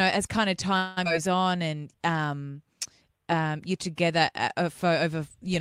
as kind of time goes on and um, um, you're together uh, uh, for over you